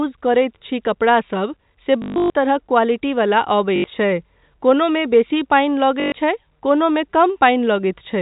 करैत छी कपड़ासभ से बहुत तरहक क़्वालिटी वला अबैत छै, कोनोमे बेसी पानि लगैत छै कोनोमे कम पानि लगैत छै।